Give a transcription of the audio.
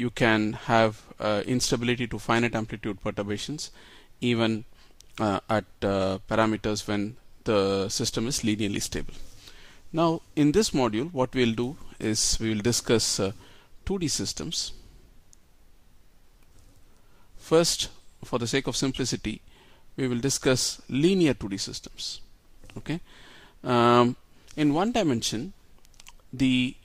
you can have uh, instability to finite amplitude perturbations even uh, at uh, parameters when the system is linearly stable. Now in this module what we'll do is we will discuss 2D uh, systems. First for the sake of simplicity we will discuss linear 2D systems okay um, in one dimension the